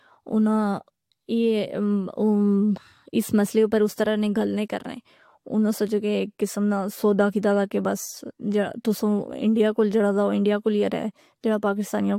اس مسئلے پر اس طرح نی گل نی کرنے۔ اناں سوچا کہ ایک قسم نا سودا کتا دا کہ بس جیڑا تساں انڈیا کول جیڑا دا انڈیا کو لیے رہ، جیڑا پاکستانیاں